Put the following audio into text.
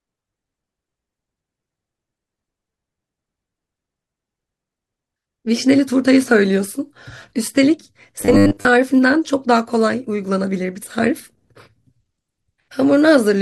Vişneli turtayı söylüyorsun. Üstelik senin tarifinden çok daha kolay uygulanabilir bir tarif. Hamurunu hazırlıyorsun